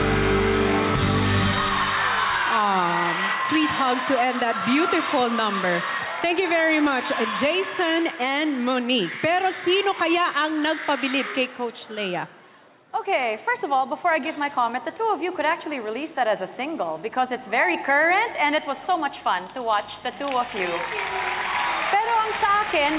Ah, sweet hug to end that beautiful number. Thank you very much, Jason and Monique. Pero sino kaya ang nagpabilib kay Coach Lea? Okay, first of all, before I give my comment, the two of you could actually release that as a single because it's very current and it was so much fun to watch the two of you. Pero ang sa akin,